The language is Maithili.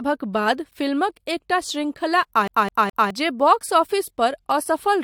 बाद फिल्मक एकटा शृंखला जे बॉक्स ऑफिस पर असफल